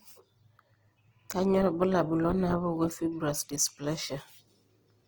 Kainyio irbulabul onaapuku eFibrous dysplasia?